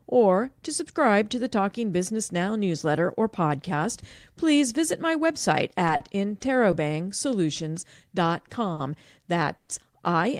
or to subscribe to the Talking Business Now newsletter or podcast, please visit my website at interrobangsolutions.com. That's I